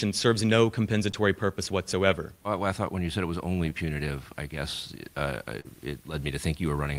serves no compensatory purpose whatsoever. Well, I thought when you said it was only punitive, I guess uh, uh, it led me to think you were running